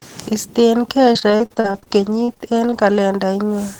Istee keshaitap kenyit eng kalendainyu.